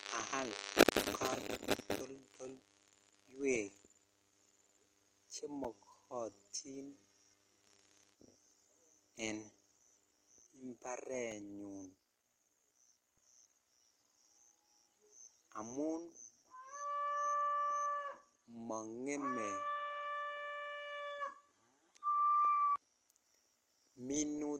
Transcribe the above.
ayal chemakatin en imbarenyun amun mangeme minutik